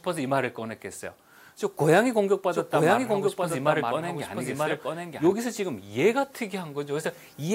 싶어서 이 말을 꺼냈겠어요. 저 고양이 공격받았다 말을 하고 싶어서 이 말을 꺼낸 게 아니겠어요? 여기서 지금 얘가 특이한 거죠. 그래서 이